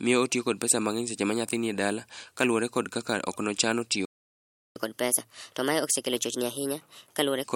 miyo otiyo kod pesa mang'eny seche ma nyathi ni e dala, kaluwore kod kaka ok nochano tiyo kod pesa. To mae osekelo chochni ahinya kaluwore